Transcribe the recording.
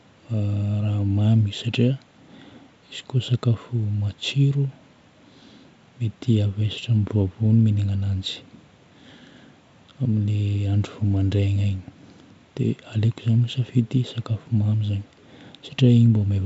raha mamy satria izy koa sakafo matsiro mety havesatra amin'ny vavony mihignana ananjy amin'ny andro vô mandraigny igny. Dia aleoko zagny misafidy sakafo mamy zagny satria igny mba